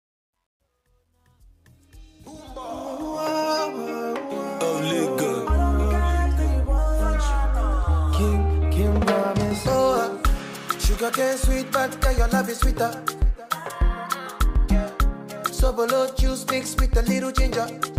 your taste sweet, but yeah, your love is sweeter. So below juice mixed with a little ginger.